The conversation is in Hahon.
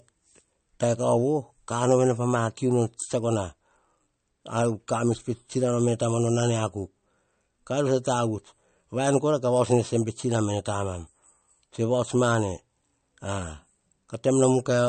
te kauvo, ka anovenei pa ma kiu no tse tsia ko na. Kamts me tsina no me ne tamano na ne akuk, ka arvia to tavuts, va yen koia ka woisai em pe tsinam me na tamam. Tsue va ots mane taim no mukai